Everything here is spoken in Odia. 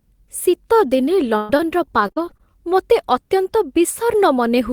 ଶୀତଦିନେ ଲଣ୍ଡନର ପାଗ ମୋତେ ଅତ୍ୟନ୍ତ ବିଷର୍ଣ୍ଣ ମନେହୁଏ।